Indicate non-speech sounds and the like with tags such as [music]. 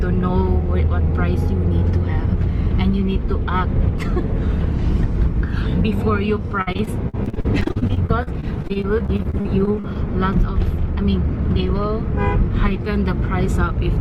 to know what price you need to have and you need to act [laughs] before you price [laughs] because they will give you lots of I mean they will heighten the price up if